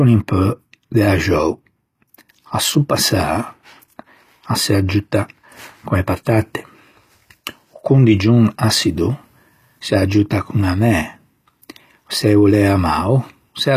con un pö de axou. A soppa sâ a s'aggiutta co-e patatte. O condigion açido o s'aggiutta con amæ, s'ô l'é amao, se